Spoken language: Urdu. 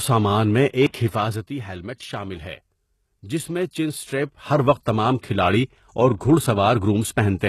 سازوسامان میں ایک حفاظتی ہیلمٹ شامل ہے جس میں چِنسٹریپ ہر وقت تمام کھلاڑی اور گھڑ سوار گرومز پہنتے